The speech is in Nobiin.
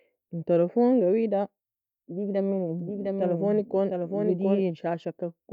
in telephonga wida digidaemnie, telephone جديد in shashka